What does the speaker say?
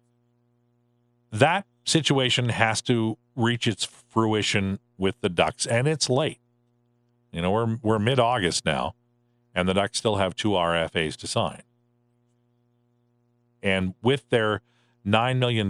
That situation has to reach its fruition with the Ducks, and it's late. You know, we're we're mid-August now, and the Ducks still have two RFAs to sign. And with their nine million